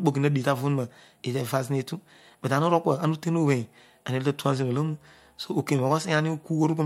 ofpoki digh talonuma redi tevazına etu but ena wrokug inter obhein annoho tatuan zona colonu so okero ghi okugh aureshan